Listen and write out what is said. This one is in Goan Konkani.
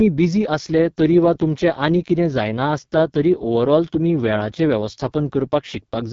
बिझी आसले तरी वा तुमचें आनी कितें जायना आसता तरी ओवर ऑल तुमी वेळाचें वेवस्थापन करपाक शिकपाक